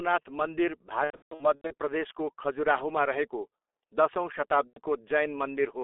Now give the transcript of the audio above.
मन्दिर भारतको मध्य प्रदेशको खजुराहोमा रहेको दसौँ शताब्दीको जैन मन्दिर